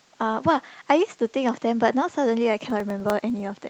uh !wah! I used to think of them but now suddenly I cannot remember any of